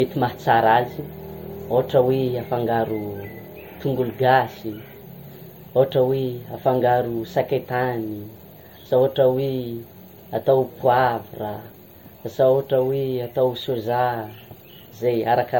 mety mahatsara azy, asa ohatra hoe afangaro tongolo gasy, ohatra hoe afangaro sakay tany, asa ohatra hoe: atao poivre, asa ohatra hoe: atao soja, zay arakaraka